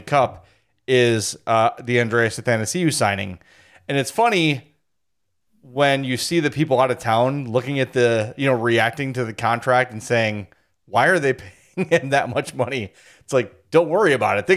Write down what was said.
Cup is uh, the Andreas Athanasiou signing. And it's funny when you see the people out of town looking at the, you know, reacting to the contract and saying, why are they paying him that much money? It's like, don't worry about it. They